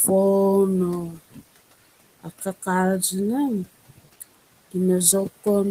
phone a kakal sunum din sop ko